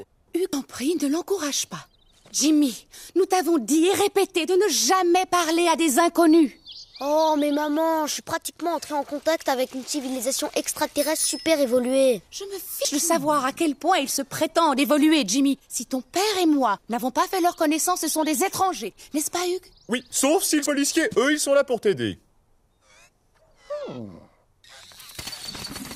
Hugues, t'en prie, ne l'encourage pas. Jimmy, nous t'avons dit et répété de ne jamais parler à des inconnus. Oh, mais maman, je suis pratiquement entrée en contact avec une civilisation extraterrestre super évoluée. Je me fiche de savoir à quel point ils se prétendent évoluer, Jimmy. Si ton père et moi n'avons pas fait leur connaissance, ce sont des étrangers, n'est-ce pas, Hugues Oui, sauf s'ils policiers. Eux, ils sont là pour t'aider.